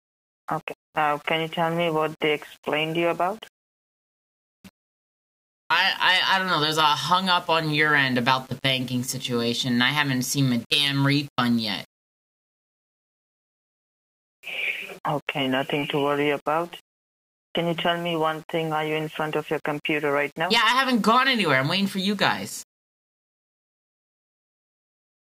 Okay. Now, can you tell me what they explained to you about? I, I, I don't know. There's a hung up on your end about the banking situation. And I haven't seen a damn refund yet. Okay, nothing to worry about. Can you tell me one thing? Are you in front of your computer right now? Yeah, I haven't gone anywhere. I'm waiting for you guys.